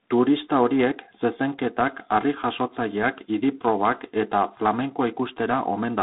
Turista horiek zezenketak, harri-jasotzaileak, idi-probak eta flamenkoa ikustera omen